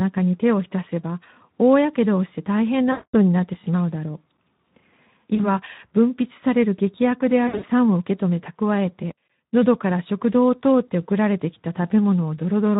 中に手を浸せば大やけどをして大変なとになってしまうだろうは分泌される劇薬である酸を受け止め蓄えて喉から食道を通って送られてきた食べ物をドロド